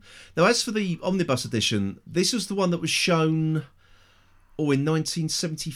now, as for the omnibus edition, this was the one that was shown. Oh, in 1975,